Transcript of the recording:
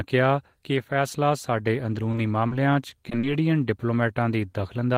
ਕਿਹਾ ਕਿ ਇਹ ਫੈਸਲਾ ਸਾਡੇ ਅੰਦਰੂਨੀ ਮਾਮਲਿਆਂ 'ਚ ਕੈਨੇਡੀਅਨ ਡਿਪਲੋਮੈਟਾਂ ਦੀ ਦਖਲਅੰਦਾਜ਼ੀ